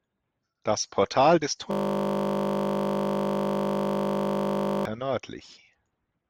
Das Portal des nördlich.